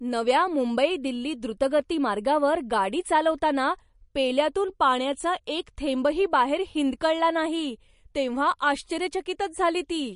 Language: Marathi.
नव्या मुंबई दिल्ली द्रुतगती मार्गावर गाडी चालवताना पेल्यातून पाण्याचा एक थेंबही बाहेर हिंदकळला नाही तेव्हा आश्चर्यचकितच झाली ती.